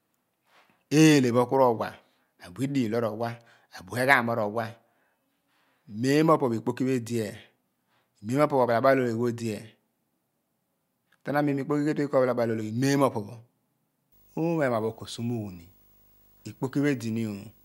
eele ku ro wa abui idiil pho ro wa abu egham mo ro wa mem mo po pho ikpokri edieh mem mo po po ophalabal ologhi pho odieh to na amiin mo ikpoki ke tue eko ophalabal ologhi mem mo po pho omo ema pho ko su mu ghu ni ikpoki pho edi nio